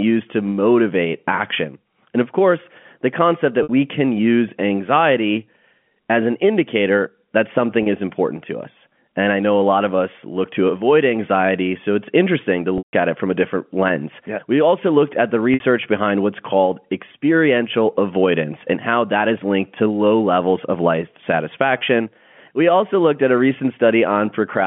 use to motivate action. And of course, the concept that we can use anxiety as an indicator that something is important to us. And I know a lot of us look to avoid anxiety. So it's interesting to look at it from a different lens. Yeah. We also looked at the research behind what's called experiential avoidance and how that is linked to low levels of life satisfaction. We also looked at a recent study on